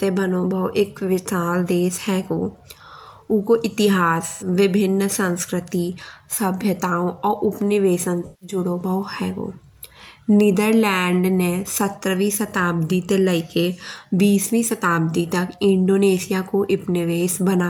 ते बानो भाव एक विशाल देश हेगो। उको इतिहास विभिन्न संस्क्रति सभ्यताओं और उपनिवेशन जुड़ो भाव हेगो। नीदरलैंड ने सत्रहवीं शताब्दी से लेइके बीसवीं शताब्दी तक इण्डोनेशिया को उपनिवेश बना